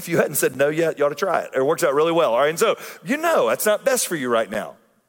if you hadn't said no yet, you ought to try it. It works out really well. All right, and so you know that's not best for you right now.